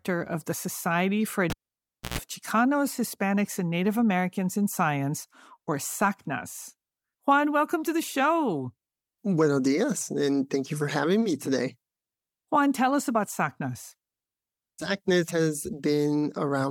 of the Society for of Chicanos, Hispanics, and Native Americans in Science, or SACNAS. Juan, welcome to the show. Buenos dias, and thank you for having me today. Juan, tell us about SACNAS. SACNAS has been around